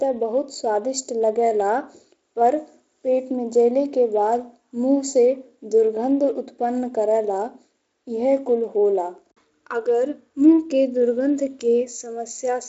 ते बहुत स्वादिष्ट लागेला पर पेट में जाइले के बाद मुँह से दुर्गंध उत्पन्न करेला ईहे कुल होला। अगर मुँह के दुर्गंध के समस्या